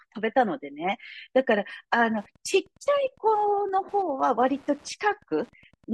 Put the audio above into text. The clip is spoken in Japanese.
飛べたのでね。だから、あの、ちっちゃい子の方は割と近く